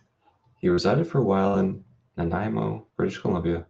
He resided for a while in Nanaimo, British Columbia,